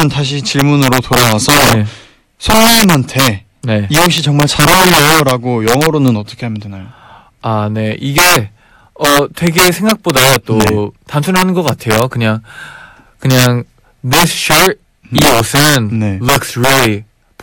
다시 질문으로 돌아와서 네. 손님한테 네. 이 옷이 정말 잘 어울려요라고 영어로는 어떻게 하면 되나요? 아네 이게 어 되게 생각보다 또 네. 단순한 것 같아요. 그냥 그냥 this shirt 음. 이 옷은 네. looks really